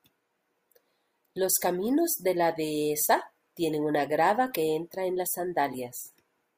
Los caminos de la Dehesa tienen una grava que entra en las sandalias.